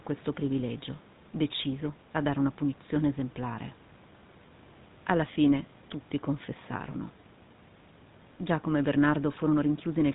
questo privilegio, deciso a dare una punizione esemplare. Alla fine tutti confessarono. Giacomo e Bernardo furono rinchiusi nel